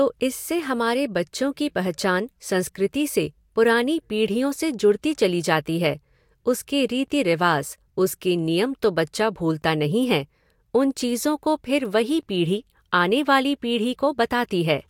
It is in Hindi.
तो इससे हमारे बच्चों की पहचान संस्कृति से, पुरानी पीढ़ियों से जुड़ती चली जाती है, उसके रीति रिवाज़, उसके नियम तो बच्चा भूलता नहीं है, उन चीज़ों को फिर वही पीढ़ी आने वाली पीढ़ी को बताती है।